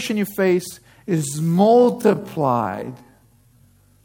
you face is multiplied